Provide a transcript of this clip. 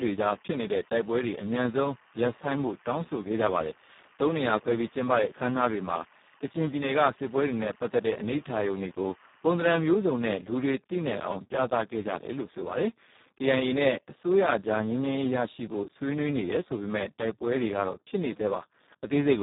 တွေကြားဖြစ်နေတဲ့တိုက်ပွဲတွေအ мян ဆုံးရပ်ဆိုင်းဖို့တောင်းဆိုခဲ့ကြပါတယ်။၃နေရာခွဲပြီးကျင်းပတဲ့အခမ်းအနားတွေမှာကချင်ပြည်နယ်ကစစ်ပွဲတွေနဲ့ပတ်သက်တဲ့အနေထားယုံတွေကိုပုံသဏ္ဍာန်မျိုးစုံနဲ့လူတွေသိနိုင်အောင်ပြသခဲ့ကြတယ်လို့ဆိုပါတယ်။ KIA နဲ့အစိုးရကြားငြိမ်းချမ်းရေးရရှိဖို့ဆွေးနွေးနေတယ်ဆိုပေမဲ့တိုက်ပွဲတွေကတော့ဖြစ်နေသေးပါအသေးစိတ်က